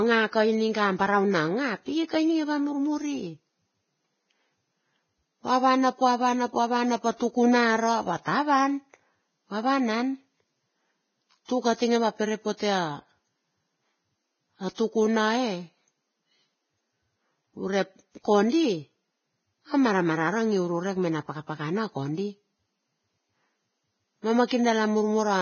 anga ka inige a baraunanga pika ininge va mur mur i, va van ap, va van, ap va van, ap a tukuna ara? Va ta van, va vanan, tuk a tinge va perepote a tukuna e, urep kondi a mara mararang i ururek me na pakapakana kondi. Mama kir dala murmur